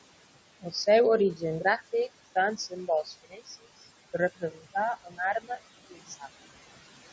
El seu origen gràfic està en símbols fenicis per representar una arma que es llençava.